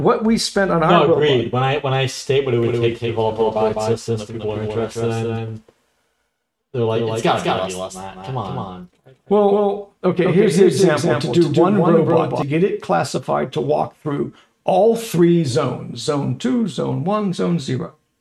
what we spent on no, our agreed. When I when I state what it would take to develop a robotic system that people are interested in, they're like, it's got to be less than that. Come on. Well, okay. Here's the example: to do one robot to get it classified to walk through all three zones: zone two, zone one, zone zero.